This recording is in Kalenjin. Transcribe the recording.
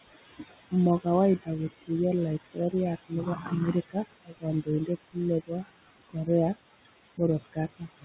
Mo kawaida kotuiyo laitoriat nebo Amerika ak kandoindet nebo Korea Murotkatam